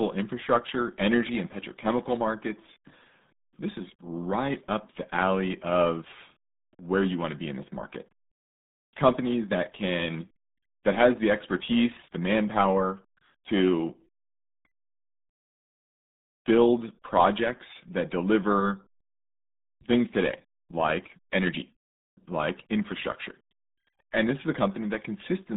infrastructure, energy and petrochemical markets. This is right up the alley of where you want to be in this market. Companies that can that has the expertise, the manpower to build projects that deliver things today, like energy, like infrastructure. And this is a company that consistently